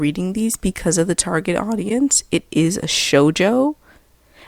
reading these because of the target audience. It is a shojo.